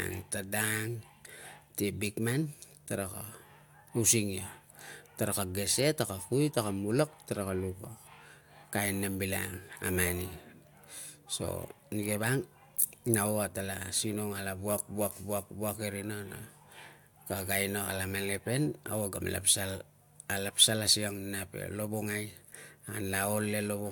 ta dang ang ti bikman, taraka using ia, taraka gese, taka kui, taka mulak, taraka luk kain nem bilangang a mani. So nike vang nau ate la sinong ala wuak, wuak, wuak, wak e rina na kag aina kala malapen au ala pasal asiang nap e lovongai, anla ol e lovongai